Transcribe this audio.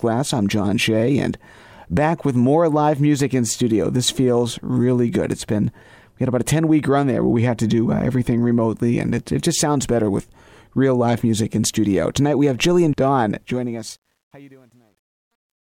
Glass. I'm John Shea, and back with more live music in studio. This feels really good. It's been we had about a 10 week run there where we had to do uh, everything remotely, and it, it just sounds better with real live music in studio. Tonight we have Jillian Dawn joining us. How you doing tonight? I'm